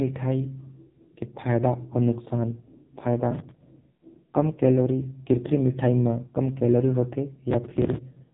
मिठाई के फायदे आऊ नुकसान फायदा कम कैलोर कृत्रिम मिठाई। म कम कैलोर होते यह फिर